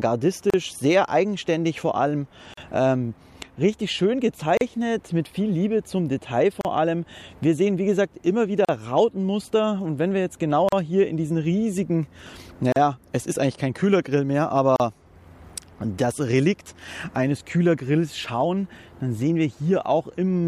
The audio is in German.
avantgardistisch, sehr eigenständig vor allem. Ähm, richtig schön gezeichnet, mit viel Liebe zum Detail vor allem. Wir sehen, wie gesagt, immer wieder Rautenmuster und wenn wir jetzt genauer hier in diesen riesigen, naja, es ist eigentlich kein Kühlergrill mehr, aber das Relikt eines Kühlergrills schauen, dann sehen wir hier auch immer